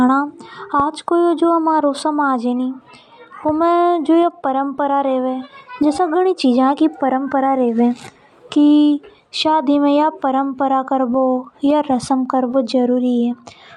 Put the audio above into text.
सुना की अपनो यो जो समाज है ऊं में घणी सारी परम्परा होवे। शादी में जो रस्म होय ऊबे